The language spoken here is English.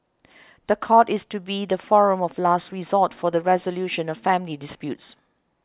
the court is to be the forum of last resort for the resolution of family disputes